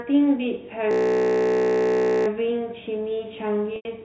nothing beats having Chimichangas